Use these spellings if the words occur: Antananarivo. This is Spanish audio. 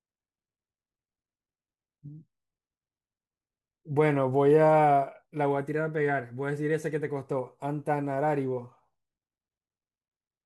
Bueno, voy a... La voy a tirar a pegar. Voy a decir esa que te costó. Antananarivo.